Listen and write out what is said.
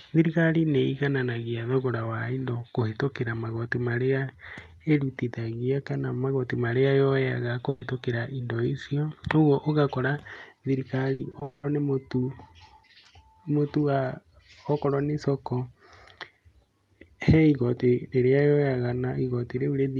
Thirikari nĩ igananagia thogora wa indo kũhĩtũkĩra magoti marĩa ĩrutithagia, kana magoti marĩa yoyaga kũhĩtũkĩra indo icio. Koguo ũgakora thirikari okorwo nĩ mũtu, mũtu wa okorwo nĩ Soko he igoti rĩrĩa yoyaga na igoti rĩu